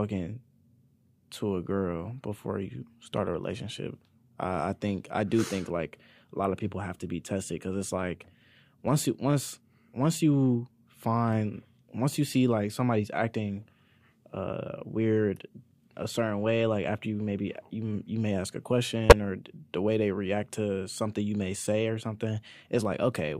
talking to a girl before you start a relationship. I, I think I do think like a lot of people have to be tested because it's like once you once once you find once you see like somebody's acting uh, weird a certain way like after you maybe you you may ask a question or the way they react to something you may say or something it's like okay